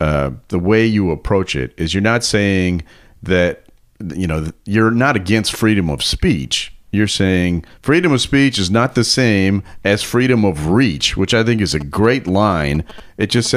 uh, the way you approach it is you're not saying that you know you're not against freedom of speech you're saying freedom of speech is not the same as freedom of reach which i think is a great line it just